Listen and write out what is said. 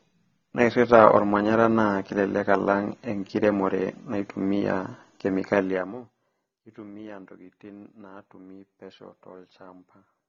nairita olmanyara naa kelelek alang' enkiremore naitumiya kemikal amuu keitumiya ntokitin naatumi pesho tolchamba.